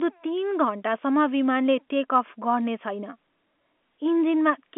तिन घन्टासम्म विमानले टेक अफ गर्ने छैन। इन्जिनमा